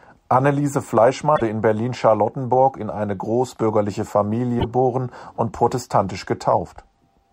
Annelise Fleischmann in Berlin-Charlottenburg in eine großbürgerliche Familie hineingeboren und protestantisch getauft.